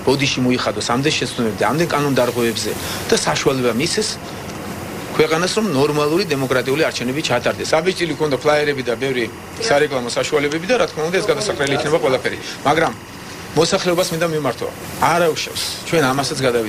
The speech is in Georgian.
ბოდიში მოიხადოს ამდენ შეცდომებზე, ამდენ კანონდარღვევებზე და საშუალება მისცეს ქვეყანას რომ ნორმალური დემოკრატიული არჩევნები ჩატარდეს. აბეჭილი ქონდა ფლაიერები და ბევრი სარეკლამო საშუალებები და რა თქმა უნდა ეს გადასაყრელი იქნება ყველაფერი. მაგრამ მოსახლეობას მინდა მიმართო. არ აუშავს. ჩვენ ამასაც გადავიტანთ